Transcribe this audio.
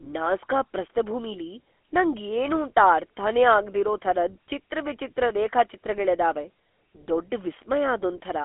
Nazca ಪ್ರಸ್ಥಭೂಮಿಲಿ ನಂಗ್ ಏನೂಂತ ಅರ್ಥನೇ ಆಗ್ದಿರೋ ಥರದ್ ಚಿತ್ರವಿಚಿತ್ರ ರೇಖಾಚಿತ್ರಗಳಿದಾವೆ, ದೊಡ್ಡ ವಿಸ್ಮಯ ಅದೊಂಥರ!